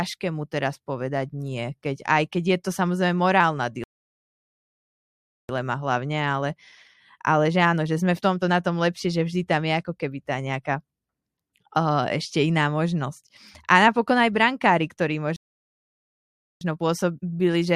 ťažké mu teraz povedať nie. Keď, aj keď je to samozrejme morálna dilema hlavne, ale, ale že áno, že sme v tomto na tom lepšie, že vždy tam je ako keby tá nejaká uh, ešte iná možnosť. A napokon aj brankári, ktorí možno pôsobili, že